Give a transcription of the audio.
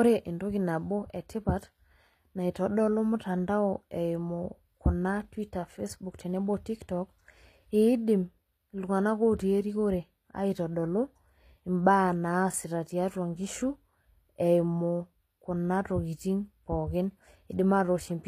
Ore entoki nabo etipat naitodolu mutandao eimu kuna Twitter Facebook tenebo o TikTok eeidim iltung'anak ootii erikore aitodolu imbaa naasita tiatua nkishu eimu kuna tokitin pookin. Eidim atoosh